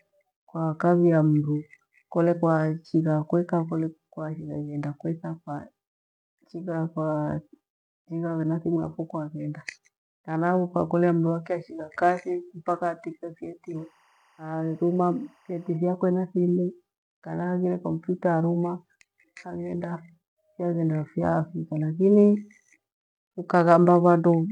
kwa kavia mmru kole kwaishigha kweka, kole kwashigha ighenda kwetha kwa shigha kwaa shigha wena thimu yapho kwaghenda. Kana ukakolea mndu akeshigha kathi mpaka atithe vyeti hoi a- a- thoma vyeti vyako ena thimu kala haghire kompyuta arauma haghenda, yaghenda afiya afika. Likini ukaghamba vandu